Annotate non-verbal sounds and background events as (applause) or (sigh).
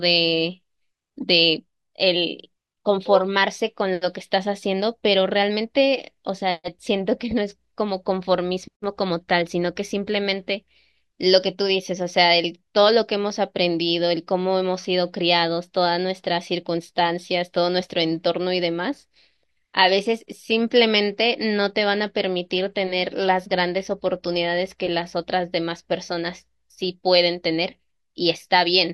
de, de el conformarse con lo que estás haciendo, pero realmente, o sea, (laughs) siento que no es como conformismo como tal, sino que simplemente lo que tú dices, o sea, el, todo lo que hemos aprendido, el cómo hemos sido criados, todas nuestras circunstancias, todo nuestro entorno y demás a veces simplemente no te van a permitir tener las grandes oportunidades que las otras demás personas sí pueden tener y está bien,